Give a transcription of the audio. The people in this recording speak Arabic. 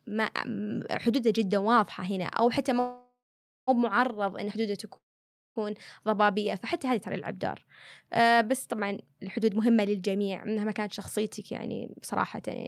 ما حدوده جدا واضحة هنا أو حتى مو معرض أن حدوده تكون ضبابية فحتى هذه ترى يلعب دار آه، بس طبعا الحدود مهمة للجميع مهما كانت شخصيتك يعني بصراحة يعني أنا أنا شخص